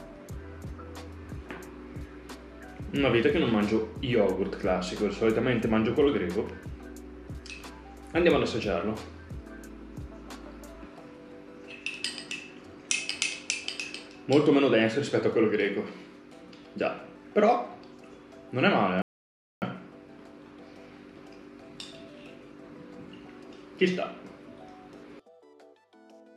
una vita che non mangio yogurt classico, solitamente mangio quello greco. Andiamo ad assaggiarlo. Molto meno denso rispetto a quello greco. Già, però non è male, eh. Ci sta.